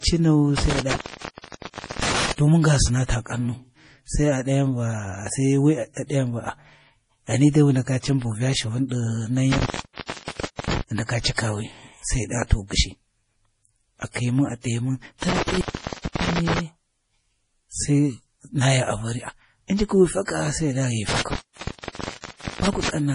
cinau to mun ga ghi sinaa ta kannu, Sai a ɗayan va, sai wi a ɗayan va a ghani dai wu ndaka can bu Vya shivun ɗi nan ghi ndaka cikawi, sai ghi ɗi to gyishi, a khiyi mun a t’ayi mun, sai nayi a Variya, U'njikhi wi faka gha sai ɗiya ghi kanna,